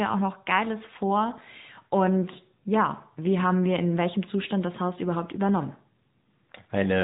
wir auch noch Geiles vor? Und ja, wie haben wir in welchem Zustand das Haus überhaupt übernommen? Eine